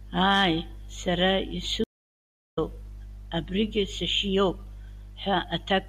Ааи! Сара Иусуф соуп, абригьы сашьа иоуп,- ҳәа аҭак